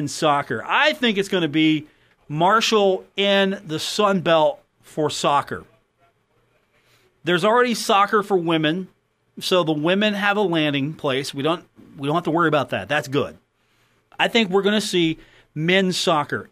soccer. I think it's going to be Marshall in the Sun Belt for soccer. There's already soccer for women, so the women have a landing place. We don't we don't have to worry about that. That's good. I think we're going to see men's soccer